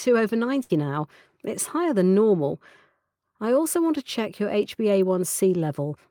over 90 now. It's higher than normal. I also want to check your HbA1c level.